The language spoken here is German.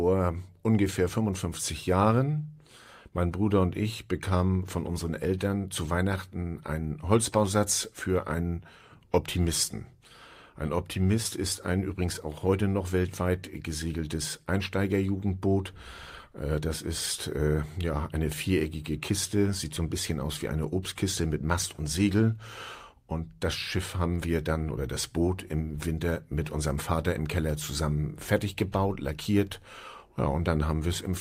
vor ungefähr 55 Jahren. Mein Bruder und ich bekamen von unseren Eltern zu Weihnachten einen Holzbausatz für einen Optimisten. Ein Optimist ist ein übrigens auch heute noch weltweit gesegeltes Einsteigerjugendboot. Äh, das ist äh, ja eine viereckige Kiste, sieht so ein bisschen aus wie eine Obstkiste mit Mast und Segel und das Schiff haben wir dann oder das Boot im Winter mit unserem Vater im Keller zusammen fertig gebaut, lackiert. Ja, und dann haben wir es im